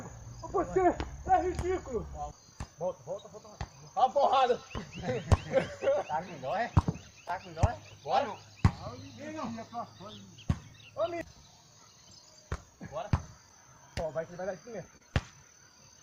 Ô, você, tá ridículo. Volta, volta, volta. Dá tá porrada. tá com dó, é? Tá com dó, é? Bora. Ah, ninguém não. Ô, menino. Bora. Ó, vai que ele vai dar isso mesmo.